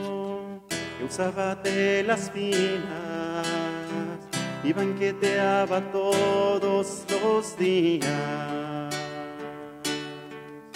que usaba telas finas y banqueteaba todos los días